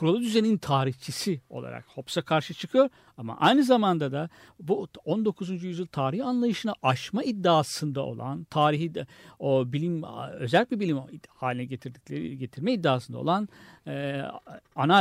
kurulu düzenin tarihçisi olarak Hobbes'a karşı çıkıyor ama aynı zamanda da bu 19. yüzyıl tarihi anlayışını aşma iddiasında olan, tarihi de, o bilim özel bir bilim haline getirdikleri getirme iddiasında olan e, anal